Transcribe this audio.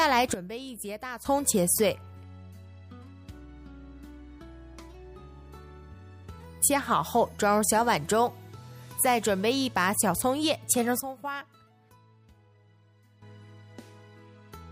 来准备一节大葱切碎，切好后装入小碗中。再准备一把小葱叶切成葱花，